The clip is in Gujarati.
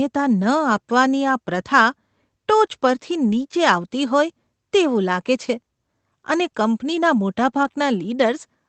માન્યતા ન આપવાની આ પ્રથા ટોચ પરથી નીચે આવતી હોય તેવું લાગે છે અને કંપનીના મોટાભાગના લીડર્સ